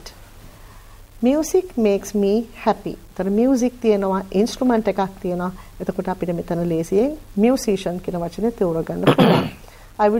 Music makes me happy. තර music තියෙනවා instrument එකක් තියෙනවා එතකොට අපිට මෙතන ලේසියෙන් මියසිෂන් කියන වචනේ තෝරගන්න පුළුවන් I would